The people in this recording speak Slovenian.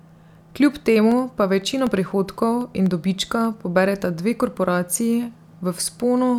Kljub temu pa večino prihodkov in dobička pobereta dve korporaciji, v vzponu